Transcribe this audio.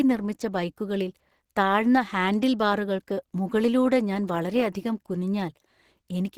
നിർമ്മിച്ച ബൈക്കുകളിൽ താഴ്ന്ന ഹാൻഡിൽബാറുകൾക്ക് മുകളിലൂടെ ഞാൻ വളരെയധികം കുനിഞ്ഞാൽ എനിക്ക്